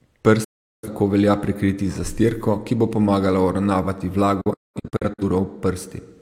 Prst tako velja prekriti z zastirko, ki bo pomagala uravnavati vlago in temperaturo v prsti.